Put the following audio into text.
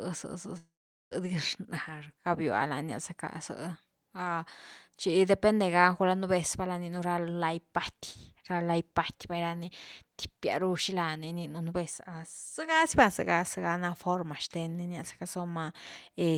zëh-zëh dis rgabiua lani rnia’zacka chi depende ga, gula nú vez rninu ra lai pat’y-ra lai pat’y, valna ni tipias ru xilani rninu nú vez, zega si va, zega-zega na forma xten ni va somen